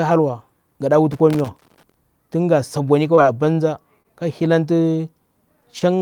halwa gaɗawuti komiwa. Tinga sa bwani kau abanza kah hillanti shanga